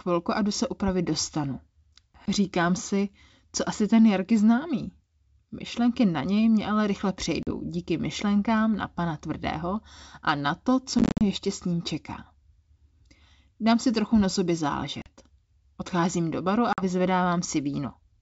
chvilku a jdu se upravit dostanu. Říkám si, co asi ten Jarky známý. Myšlenky na něj mě ale rychle přejdou díky myšlenkám na pana Tvrdého a na to, co mě ještě s ním čeká. Dám si trochu na sobě záležet. Odcházím do baru a vyzvedávám si víno.